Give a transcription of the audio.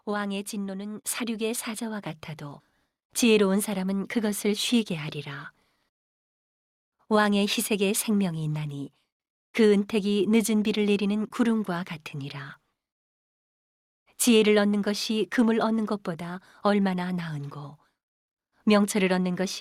왕의 진노는 사륙의 사자와 같아도 지혜로운 사람은 그것을 쉬게 하리라. 왕의 희색에 생명이 있나니 그 은택이 늦은 비를 내리는 구름과 같으니라. 지혜를 얻는 것이 금을 얻는 것보다 얼마나 나은고 명철을 얻는 것이